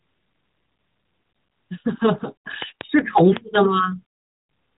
是重复的吗？